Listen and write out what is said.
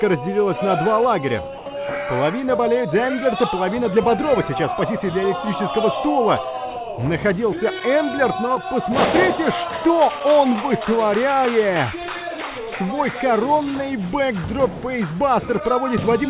разделилась на два лагеря. Половина болеет за Энглерта, половина для Бодрова сейчас в позиции для электрического стула. Находился Энглерт, но посмотрите, что он вытворяет! Свой коронный бэкдроп фейсбастер проводит Вадиму